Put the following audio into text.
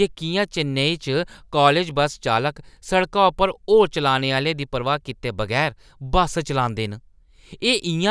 जे किʼयां चेन्नई च college bus चालक सड़का उप्पर होर चलने आह्‌लें दी परवाह् कीते बगैर बस चलांदे न। एह् इʼयां